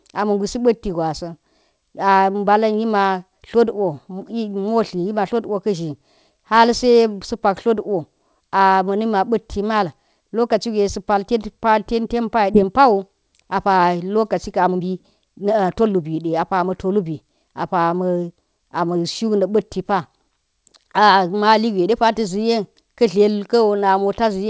amma nansi mpiti gwasan a mba̱lin yima tlot wo modli yima tlowo ka̱ zhin, hal se sa̱ pak dlot wo a ma̱ mi ma mbiti mal sa̱ pa̱l ten ten payi ten pawu ka̱ lokaci ka̱n a mi bi ton lubi a pa ma̱ shuk na̱ ba̱ti pa a mali gwe depa tal zi yen ka tlel wo na mota ziyen